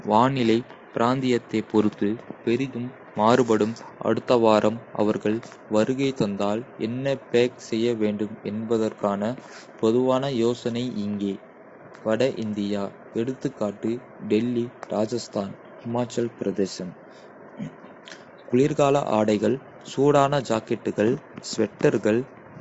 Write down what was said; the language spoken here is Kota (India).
வானிலை பிராந்தியத்தைப் பொறுத்து பெரிதும் மாறுபடும். அடுத்த வாரம் அவர்கள் வருகை தந்தால் என்ன பேக் செய்ய வேண்டும் என்பதற்கான பொதுவான யோசனை இங்கே: வட இந்தியா எ.கா டெல்லி, ராஜஸ்தான், இமாச்சல பிரதேசம். குளிர்கால ஆடைகள்: சூடான ஜாக்கெட்டுகள், ஸ்வெட்டர்கள்,